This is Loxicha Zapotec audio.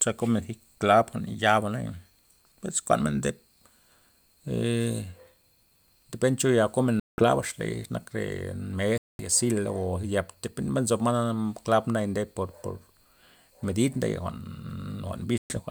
xa komen zi klav jwa'n yaba'na pues kuan men nde depen cho ya komen klavex ley nak re mesa' ya zila' o zi ya' pt- pt ma nzo mana clab naya nde por- por medid ndey jwa'n jwa'n bixa' jwa'n